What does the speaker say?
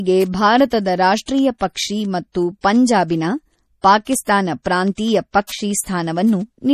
ಭಾರತದ ರಾಷ್ಟ್ರೀಯ ಪಕ್ಷಿ ಮತ್ತು ಪಂಜಾಬಿನ (ಪಾಕಿಸ್ತಾನ) ಪ್ರಾಂತೀಯ ಪಕ್ಷಿ ಸ್ಥಾನವನ್ನು